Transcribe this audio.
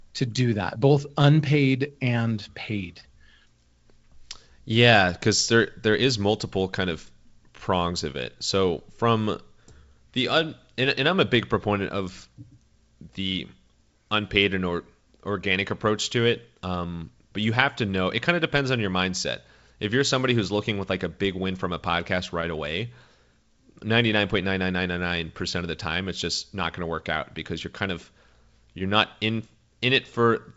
to do that, both unpaid and paid? Yeah, because there there is multiple kind of prongs of it. So from the un, and, and I'm a big proponent of the unpaid and or, organic approach to it. Um, but you have to know it kind of depends on your mindset. If you're somebody who's looking with like a big win from a podcast right away, 99.99999% of the time it's just not going to work out because you're kind of you're not in in it for